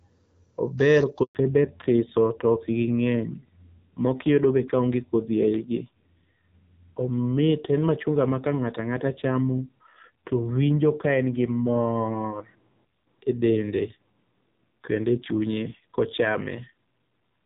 Ober kothe be thiso to ok ging'eny. Moko iyudo be kaonge kodhi e igi. Omit, en machunga ma ka ng'ato ang'ata chamo to winjo ka en gi mor e dende kendo e chunye kochame.